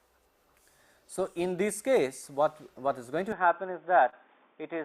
So, in this case what, what is going to happen is that it is not